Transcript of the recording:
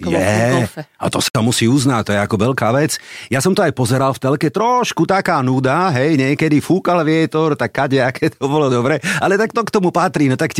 je. v A to sa musí uznať, to je ako veľká vec. Ja som to aj pozeral v telke, trošku taká nuda, hej, niekedy fúkal vietor, tak kade, aké to bolo dobre. Ale tak to k tomu patrí, no tak